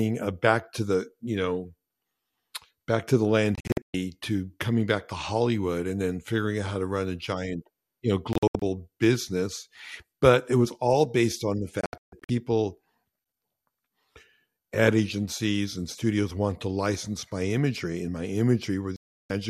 a back to the you know back to the land hippie to coming back to Hollywood and then figuring out how to run a giant you know global business but it was all based on the fact that people ad agencies and studios want to license my imagery and my imagery were magical